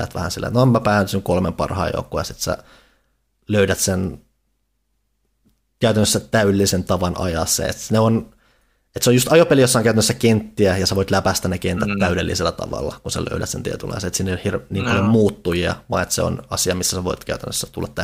vedät vähän silleen, että no mä sinun kolmen parhaan joukkoon ja sitten sä löydät sen käytännössä täydellisen tavan ajaa se, että ne on et se on just ajopeli, jossa on käytännössä kenttiä ja sä voit läpäistä ne kentät mm. täydellisellä tavalla, kun sä löydät sen tietynlaisen. Että siinä ei ole hir- niin no paljon no. muuttujia, vaan että se on asia, missä sä voit käytännössä tulla